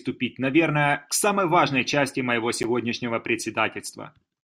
приступить, наверное, к самой важной части моего сегодняшнего председательства...